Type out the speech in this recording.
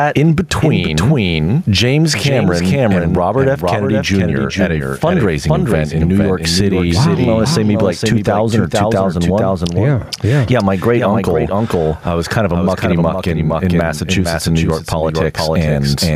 in between James Cameron and Robert F. Kennedy Jr. at a fundraising event in New York City. Wow. I want to say maybe like 2000 or 2001. Yeah. Yeah, my great uncle I uh, was kind of a muckety muck in, in Massachusetts and New York politics,